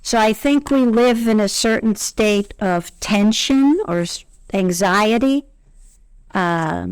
so I think we live in a certain state of tension or anxiety, um,